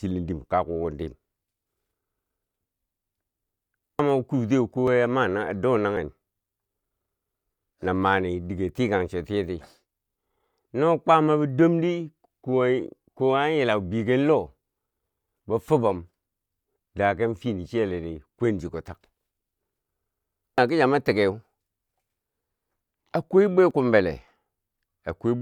chiledim kakuko dim kwama kwiutiyeu kowa yaa do naghen na mani dighe a tikan cho tiye ti, no kwama bo dom di kowa an yilau begen loh, bwo fubom daken fi nin cheliri kwen chuko tak na ki chan ma ti keu akwai bwe kumbile, akwai